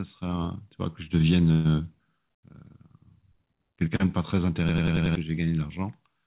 sera, un- tu vois, que je devienne euh, quelqu'un de pas très intéressant que j'ai gagné de l'argent.